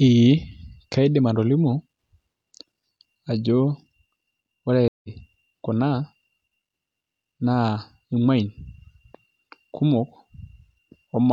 Eee kaidim atolimu ajo ore kuna naa imuain kumok oo